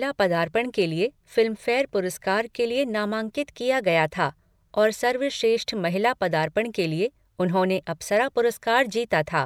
पदार्पण के लिए फिल्मफेयर पुरस्कार के लिए नामांकित किया गया था और सर्वश्रेष्ठ महिला पदार्पण के लिए उन्होंने अप्सरा पुरस्कार जीता था।